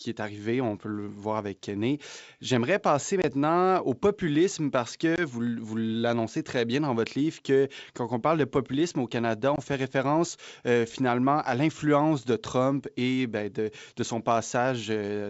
qui est arrivé. On peut le voir avec Kenney. J'aimerais passer maintenant au populisme parce que vous, vous l'annoncez très bien dans votre livre que quand on parle de populisme au Canada, on fait référence euh, finalement à l'influence de Trump et ben, de, de son passage euh,